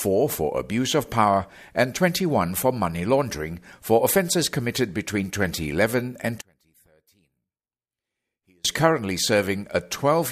4 for abuse of power and 21 for money laundering for offences committed between 2011 and 2013. He is currently serving a 12